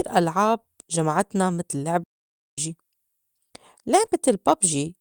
ألعاب جمعتنا متل لعبة PUBG. لعبة ال PUBG